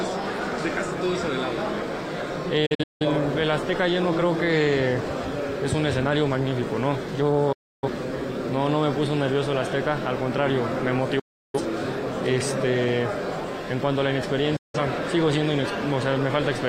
el El, el, Azteca lleno creo que es un escenario magnífico, ¿no? Yo no, no me puso nervioso el Azteca, al contrario, me motivó Este, en cuanto a la inexperiencia, sigo siendo, o sea, me falta